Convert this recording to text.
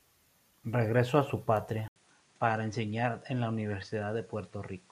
Regreso a su patria, para enseñar en la Universidad de Puerto Rico.